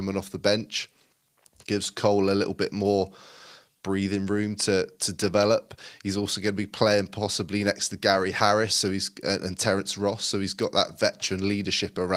coming off the bench gives Cole a little bit more breathing room to to develop. He's also going to be playing possibly next to Gary Harris, so he's and, and Terrence Ross, so he's got that veteran leadership